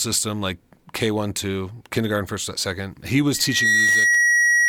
system like k1 2 kindergarten first second he was teaching music